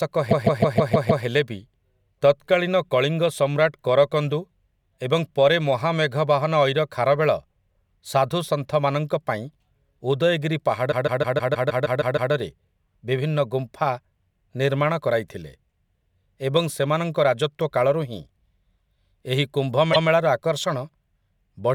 ହେଲେ ବି ତତ୍କାଳୀନ କଳିଙ୍ଗ ସମ୍ରାଟ କରକନ୍ଦୁ ଏବଂ ପରେ ମହାମେଘବାହାନ ଐର ଖାରବେଳ ସାଧୁସନ୍ଥମାନଙ୍କ ପାଇଁ ଉଦୟଗିରି ପାହାଡ଼ରେ ବିଭିନ୍ନ ଗୁମ୍ଫା ନିର୍ମାଣ କରାଇଥିଲେ ଏବଂ ସେମାନଙ୍କ ରାଜତ୍ୱ କାଳରୁ ହିଁ ଏହି କୁମ୍ଭମେଳାର ଆକର୍ଷଣ ବଢ଼ି